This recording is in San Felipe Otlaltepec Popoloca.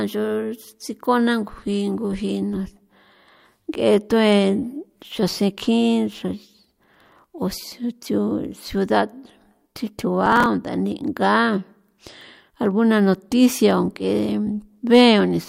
ncho sikona nguji ngujina ng'e tuen xru sekin xru usu thu sudad thi thjua ndaninga alguna noticia o ng'e beo nisu